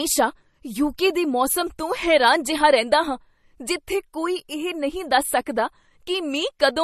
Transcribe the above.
ਹਮੇਸ਼ਾ ਯੂਕੇ ਦੇ ਮੌਸਮ ਤੋਂ ਹੈਰਾਨ ਜਿਹਾ ਰਹਿੰਦਾ ਹਾਂ ਜਿੱਥੇ ਕੋਈ ਇਹ ਨਹੀਂ ਦੱਸ ਸਕਦਾ ਕੀ ਮੀਂਹ ਕਦੋਂ